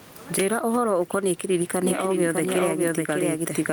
njĩra ũhoro ũkoniĩ kĩririkania o gĩothe kĩrĩa gĩtigarĩte